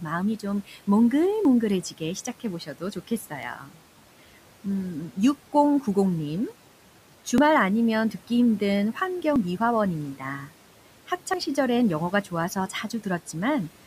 마음이 좀 몽글몽글해지게 시작해 보셔도 좋겠어요. 음, 6090님, 주말 아니면 듣기 힘든 환경 미화원입니다. 학창 시절엔 영어가 좋아서 자주 들었지만